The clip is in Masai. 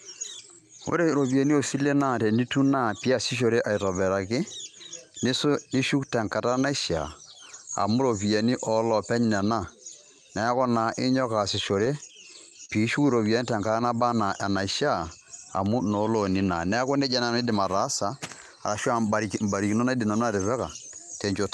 Ore iropiyiani osilen naa nenitum niasishore aitobiraki nishuk tenkata naishiaa amu iropiyiani oloopeny nena neku naa inyok aasishore pishuk iropiyiani tenkata naba anaa enaishiaa amu inolooni naa. neaku nejia nanu aidim ataasa ashuaa mbarikinot naidim nanu atipika tenchoto